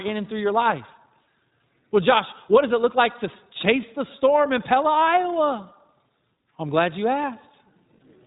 in and through your life? Well, Josh, what does it look like to chase the storm in Pella, Iowa? I'm glad you asked.